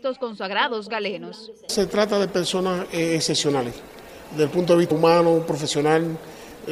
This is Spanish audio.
estos consagrados galenos. Se trata de personas eh, excepcionales, desde el punto de vista humano, profesional,